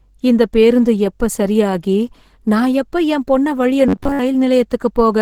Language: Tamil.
இந்த பேருந்து எப்ப சரியாகி நான் எப்ப என் பொண்ண வழியனுப்ப ரயில் நிலையத்துக்குப் போக?